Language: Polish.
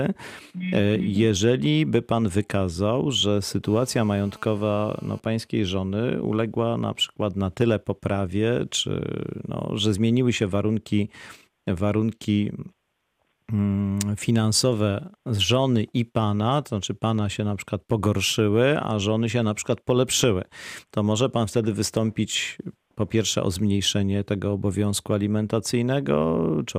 E, jeżeli by pan wykazał, że sytuacja majątkowa no, pańskiej żony uległa na przykład na tyle poprawie, czy no, że zmieniły się warunki, warunki Mm, finansowe żony i pana, to znaczy pana się na przykład pogorszyły, a żony się na przykład polepszyły, to może pan wtedy wystąpić po pierwsze o zmniejszenie tego obowiązku alimentacyjnego, czy